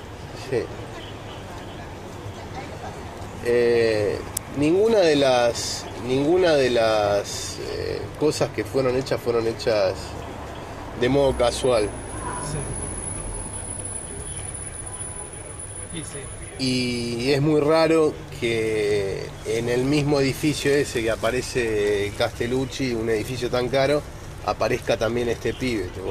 Eh, ninguna de las. Ninguna de las eh, cosas que fueron hechas fueron hechas de modo casual. Y, es muy raro que en el mismo edificio ese que aparece Castellucci, un edificio tan caro, aparezca también este pibe, te